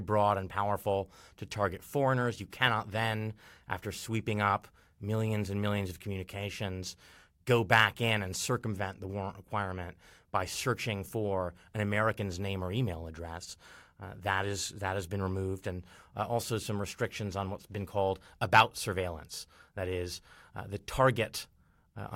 broad and powerful to target foreigners. You cannot then, after sweeping up millions and millions of communications, go back in and circumvent the warrant requirement by searching for an American's name or email address. Uh, that is that has been removed, and uh, also some restrictions on what's been called about surveillance. That is, uh, the target uh,